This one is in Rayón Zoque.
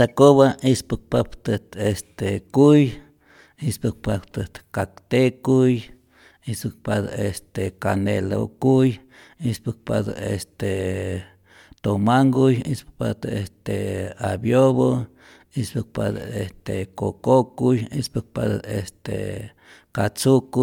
nasakopak ispäkpaptät este kuy, ispäkpaptät kakte kuy, ispäkpatä este kanelo kuy, ispäkpatä est tomanhkuy, ispäkpatät estee apyopä, ispäkpatät coco kuy, ispäkpatät este katzu kuy,